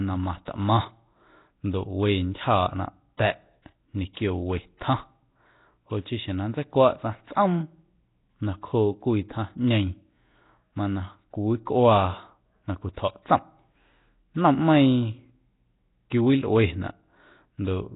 na matꞌmaⁿ ndoꞌ we ntyjaaꞌnaꞌ ta̱ꞌ ñequio we tjaⁿ joꞌ chii xjeⁿ na nntseicwaꞌ tsꞌaⁿ tsꞌoom nacjooꞌ cwii tjaⁿꞌñeeⁿ mana cwiwicꞌuaa na cwitjo̱ꞌ tsomꞌ nomꞌmeiiⁿ quiwilꞌuenaꞌ ndoꞌ